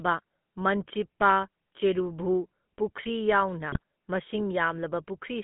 ꯃꯟꯆꯤꯞꯄꯥ ꯆꯦꯔꯨꯚꯨ ꯄꯨꯈ꯭ꯔꯤ ꯌꯥꯎꯅ ꯃꯁꯤꯡ ꯌꯥꯝꯂꯕ ꯄꯨꯈ꯭ꯔꯤꯁꯤꯡ